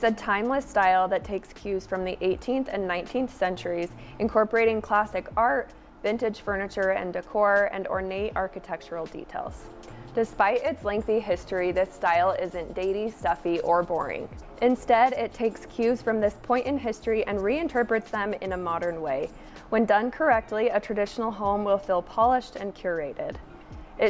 a timeless style that takes cues from the 18th and 19th centuries, incorporating classic art, vintage furniture and decor, and ornate architectural details. Despite its lengthy history, this style isn't dated, stuffy, or boring. Instead, it takes cues from this point in history and reinterprets them in a modern way. When done correctly, a traditional home will feel polished and curated. It